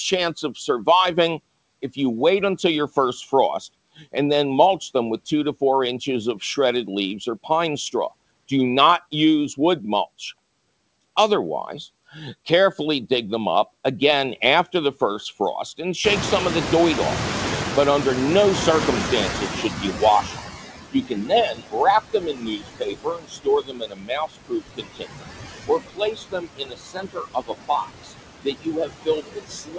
chance of surviving if you wait until your first frost and then mulch them with two to four inches of shredded leaves or pine straw. Do not use wood mulch. Otherwise, carefully dig them up again after the first frost and shake some of the doit off. But under no circumstances should you wash them. You can then wrap them in newspaper and store them in a mouse proof container, or place them in the center of a box that you have filled with slightly